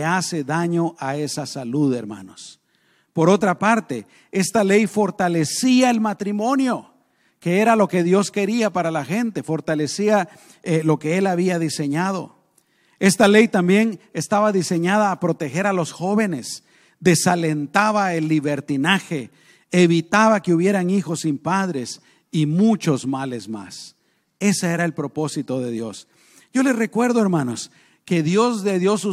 hace daño a esa salud, hermanos. Por otra parte, esta ley fortalecía el matrimonio, que era lo que Dios quería para la gente, fortalecía eh, lo que Él había diseñado. Esta ley también estaba diseñada a proteger a los jóvenes, desalentaba el libertinaje, evitaba que hubieran hijos sin padres y muchos males más. Ese era el propósito de Dios. Yo les recuerdo, hermanos, que Dios le dio sus